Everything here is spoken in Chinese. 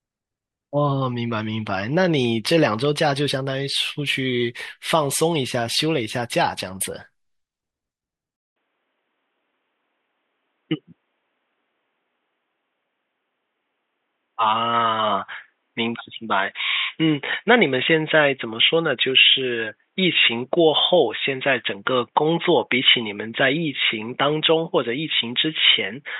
哦，明白明白。那你这两周假就相当于出去放松一下，休了一下假，这样子。啊，明白明白，嗯，那你们现在怎么说呢？就是疫情过后，现在整个工作比起你们在疫情当中或者疫情之前，